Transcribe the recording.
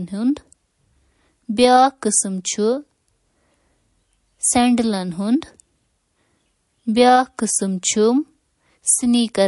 سنو